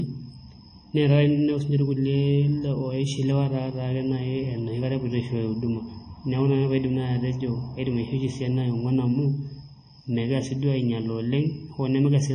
neya taata ake ninepu siinche irkulie oishiliwa taataake enoshi kata epoito aishooyo huduma neeku ina naai paidim nanu atejo aidim aishoo esiana e ongwan amu megiraa sii duo ainyilaa oleng' nemegira sii